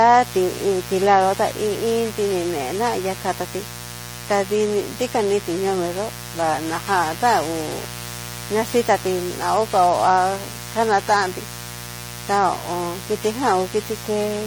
ti'la yó ta i iinti ni ne na anria katati ta di dikani tiñomi yó, ta vanajan ta ngu na yitati na ngokaó a kana tanti ta ho o on. kkitijan ngun kiti ke